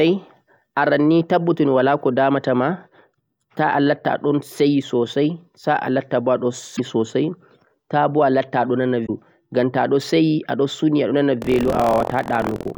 arannii tabbutu wala ko damatama bana seyo koh suno, Ta'aboo alatta aɗon nana ngam seyiɗo, suniiɗo be bilaɗo ɗanatako.